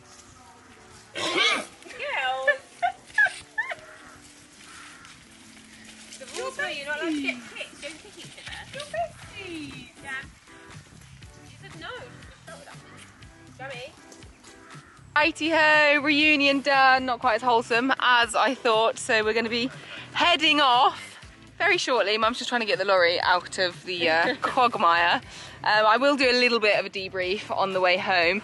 you're not allowed to get kicked. Don't kick each other. You're besties. Yeah. You said no. Righty ho, reunion done. Not quite as wholesome as I thought. So we're going to be heading off very shortly. Mum's just trying to get the lorry out of the uh, quagmire. Um, I will do a little bit of a debrief on the way home,